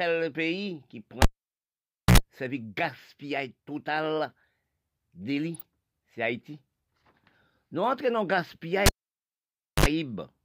c'est le pays qui prend C'est le gaspillage total d'Eli, c'est Haïti. Nous entrons dans gaspillage Caraïbes.